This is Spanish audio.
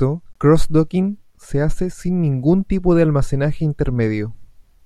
cross-docking se hace sin ningún tipo de almacenaje intermedio.